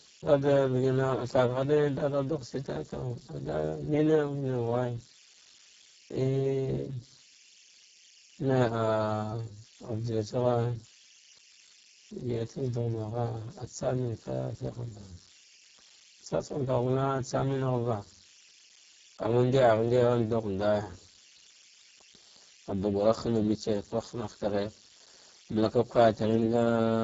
kada digina dadagh dightse, to adada mene wai le nai ah ah vjirtsagh gidate zagh dugh nagha tsamenka kihaba tsatsam kagh gule tsamenghea, amma nɗi auru ndigan dugh naya, ah bagurgh hana mbetse le hana hakare palan kwartran an.